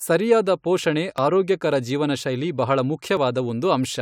ಸರಿಯಾದ ಪೋಷಣೆ ಆರೋಗ್ಯಕರ ಜೀವನಶೈಲಿ ಬಹಳ ಮುಖ್ಯವಾದ ಒಂದು ಅಂಶ.